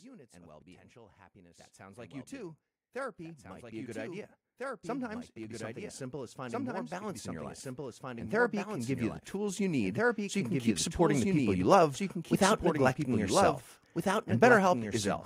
units of potential happiness and well being. If that sounds like you too, therapy might be a good idea. Sometimes it can be something as simple as finding more balance in your life, and therapy can give you the tools you need so you can keep supporting the people you love without neglecting yourself. And BetterHelp is a